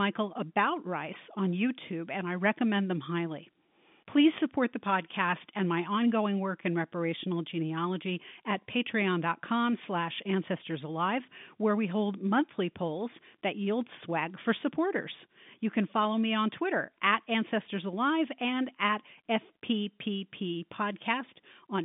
Michael about Rice on YouTube, and I recommend them highly. Please support the podcast and my ongoing work in reparational genealogy at patreon.com slash ancestorsalive, where we hold monthly polls that yield swag for supporters. You can follow me on Twitter at ancestorsalive and at FPPP podcast, on